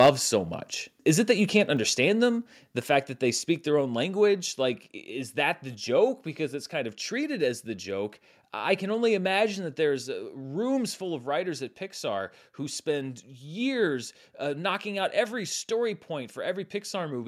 love so much? is it that you can't understand them? The fact that they speak their own language? Like, is that the joke? Because it's kind of treated as the joke. I can only imagine that there's uh, rooms full of writers at Pixar who spend years uh, knocking out every story point for every Pixar movie